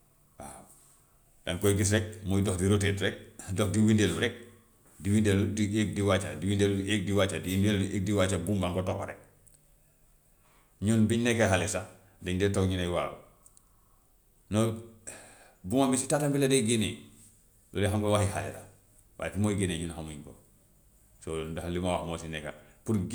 Waaw danga koy gis rek muy dox di rotate rek, dox di windéelu rek, di windéelu, di éeg di wàcca, di windéelu di éeg di wàcca, di windéelu di éeg di wàcca, buum baa ngi ko topp rek. Ñun bi ñu nekkee xale sax dañu dee toog ñu ne waaw no buumam bi si taatam bi la dee génnee, loole xam nga waxi xale la, waaye fi muy génnee ñun xamuñu ko. So ndax li ma wax moo si nekka, pour